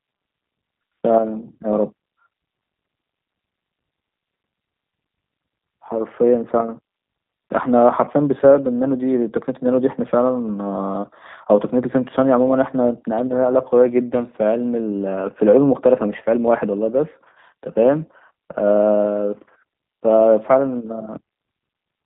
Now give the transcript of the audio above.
فعلا يا رب حرفيا فعلا احنا حرفيا بسبب النانو دي تقنية النانو دي احنا فعلا آه، او تقنية الفيمتو ثانية عموما احنا اتنقلنا نقلة قوية جدا في علم ال- في العلوم المختلفة مش في علم واحد والله بس انت فاهم آه، ففعلا